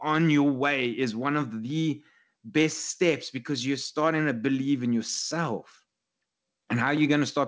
on your way is one of the best steps because you're starting to believe in yourself. And how are you going to start